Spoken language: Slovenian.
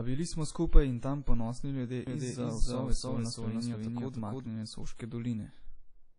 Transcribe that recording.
bili smo skupaj in tam, ponosni ljudje iz za vso vesoljno Slovenijo tako odmaknjene Soške doline.